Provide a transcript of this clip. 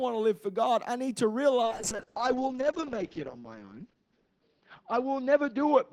want to live for God, I need to realize that I will never make it on my own. I will never do it